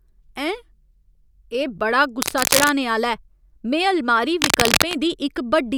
ऐं? एह् बड़ा गुस्सा चढ़ाने आह्‌ला ऐ! में अलमारी विकल्पें दी इक बड्डी